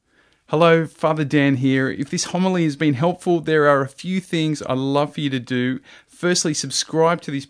Hello, Father Dan here. If this homily has been helpful, there are a few things I'd love for you to do. Firstly, subscribe to this